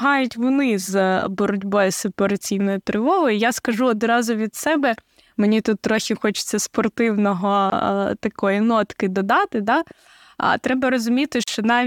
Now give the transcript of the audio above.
вони з е, боротьбою з операційною тривогою? Я скажу одразу від себе. Мені тут трохи хочеться спортивного а, е, такої нотки додати. Да? А треба розуміти, що навіть